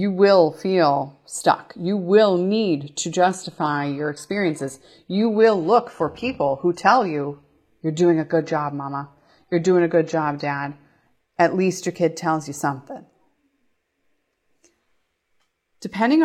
you will feel stuck. You will need to justify your experiences. You will look for people who tell you, You're doing a good job, mama. You're doing a good job, dad. At least your kid tells you something. Depending